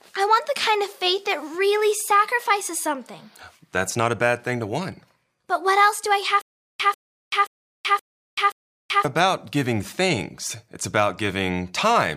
I want the kind of faith that really sacrifices something. That's not a bad thing to want. But what else do I have about giving things. It's about giving time